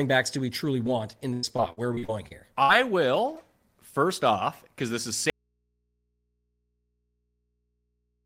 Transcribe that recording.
backs do we truly want in this spot? Where are we going here? I will first off because this is